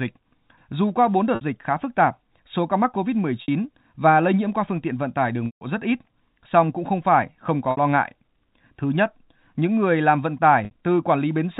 dịch. Dù qua 4 đợt dịch khá phức tạp, số ca mắc COVID-19 và lây nhiễm qua phương tiện vận tải đường bộ rất ít, song cũng không phải không có lo ngại. Thứ nhất, những người làm vận tải từ quản lý bến